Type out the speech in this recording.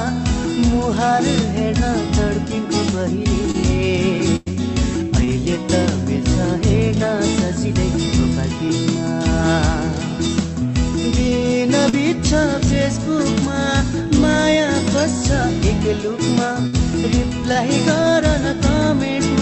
मुहार हेर्न तड्किएको बहिले के लुकमा रिप्लाई गर न कमेन्टमा